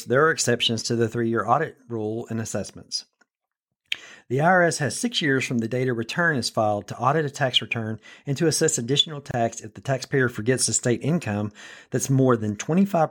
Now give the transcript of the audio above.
there are exceptions to the three year audit rule and assessments. The IRS has six years from the date a return is filed to audit a tax return and to assess additional tax if the taxpayer forgets to state income that's more than 25%